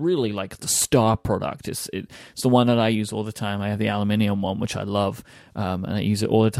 really like the star product. It's it's the one that I use all the time. I have the aluminium one, which I love. Um, and I use it all the